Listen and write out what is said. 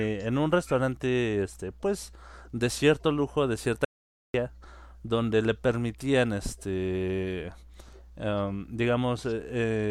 eh, en un restaurante este pues de cierto lujo de cierta categoría donde le permitían este em, digamos eh, eh,